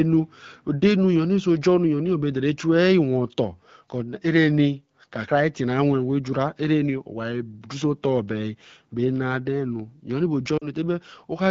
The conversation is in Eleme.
odenu noni sai ojunu. kra churi bun otor.